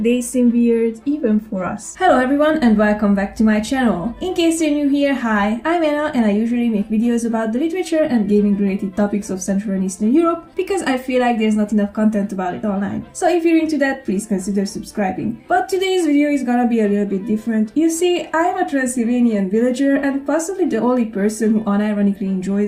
they seem weird even for us. Hello everyone and welcome back to my channel. In case you're new here, hi, I'm Anna and I usually make videos about the literature and gaming related topics of Central and Eastern Europe because I I feel like there's not enough content about it online. So if you're into that, please consider subscribing. But today's video is gonna be a little bit different. You see, I'm a Transylvanian villager and possibly the only person who unironically enjoys